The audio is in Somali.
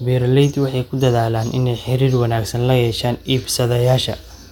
Beeraleydu waxay ku dadaalaan inay xiriir wanaagsan la yeeshaan iibsadayaasha.